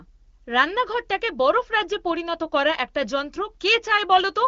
রান্নাঘরটাকে বরফরাজ্যে পরিণত করা একটা যন্ত্র কে চায় বলো তো?